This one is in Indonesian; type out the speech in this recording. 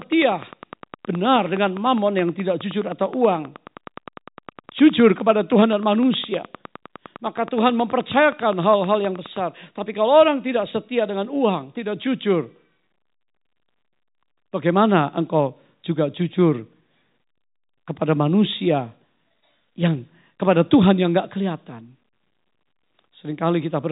setia benar dengan mamon yang tidak jujur atau uang. Jujur kepada Tuhan dan manusia maka Tuhan mempercayakan hal-hal yang besar. Tapi kalau orang tidak setia dengan uang, tidak jujur, bagaimana engkau juga jujur kepada manusia yang kepada Tuhan yang gak kelihatan? Seringkali kita